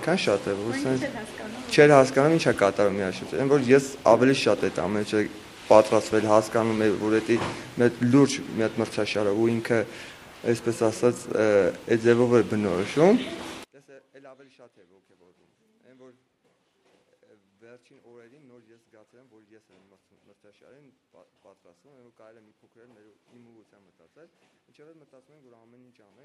այնքան շատ է, որ ասես չէր հասկանում ինչա կատարում իր շուտ։ Այն որ ես ավելի շատ այդ ամենը պատրաստվել հասկանում եմ, որ դա մեծ լուրջ մի հատ մրցաշար է ու ինքը այսպես ասած այդ ձևով է բնորոշում։ Դες էլ ավելի շատ է ողջևորվում։ Այն որ վերջին օրերին նոր ես զգացել եմ, որ ես եմ մրցաշարին պատրաստվում եմ ու կարելի է մի փոքր էլ իմ ուղղությամբ մտածել։ Ինչևէ մտածում եմ, որ ամեն ինչ անենք,